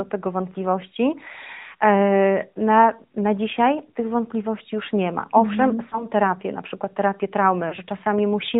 tego wątpliwości. E, na, na dzisiaj tych wątpliwości już nie ma. Owszem, mhm. są terapie, na przykład terapie traumy, że czasami musimy